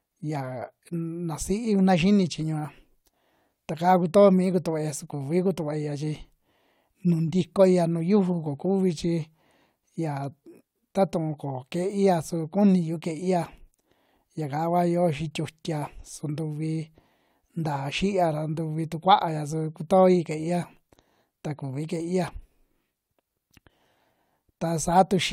yak naa si'i kuna xini kuñua, ta kaa kutoo mi kutuvaia su kuvi kutuvaia chi nuju ntikoia nuu yuju ko kuvi chi yia ta tu'u koo keia su kuniyu ke'eia yaka vua yoo xii tiutia su ntuvi ntaa xii'a ra, ntuvi tu kuaaya su kutoi keeia ta kuvi ke'eia ta saa tu